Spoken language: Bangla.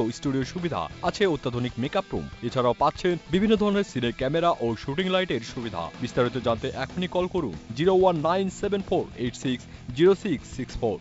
স্টুডিও সুবিধা আছে অত্যাধুনিক মেকআপ রুম এছাড়াও পাচ্ছেন বিভিন্ন ধরনের সিনে ক্যামেরা ও শুটিং লাইটের সুবিধা বিস্তারিত জানতে এখনই কল করুন zero one nine seven four eight six zero six six four